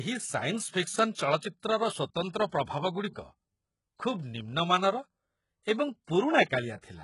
Science fiction ଚଳଚ୍ଚିତ୍ରର ସ୍ୱତନ୍ତ୍ର ପ୍ରଭାବଗୁଡ଼ିକ ଖୁବ୍ ନିମ୍ନ ମାନର ଏବଂ ପୁରୁଣାକାଳିଆ ଥିଲା!